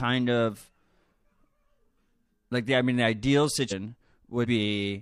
kind of like the I mean the ideal situation would be